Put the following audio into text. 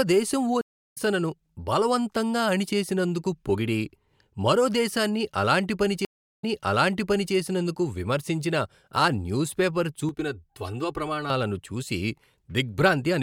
దేశం ఓ నిరసనను బలవంతంగా అణిచేసినందుకు పొగిడి, మరో దేశాన్ని అలాంటి పని చేసినందుకు విమర్శించిన ఆ న్యూస్ పేపర్ చూపిన ద్వంద్వ ప్రమాణాలను చూసి దిగ్భ్రాంతి